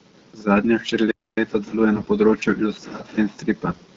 Zadnja štiri leta deluje na področju ilustracije in stripa.